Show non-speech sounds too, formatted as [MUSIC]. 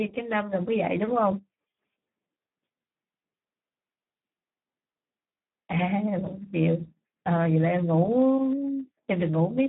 giờ kém năm là mới dậy đúng không? À [LAUGHS] một chiều. Ờ vậy là em ngủ em được ngủ miết